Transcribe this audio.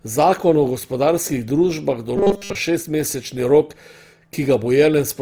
Zakon o gospodarskih družbah določa šestmesečni rok, ki ga bo Jelen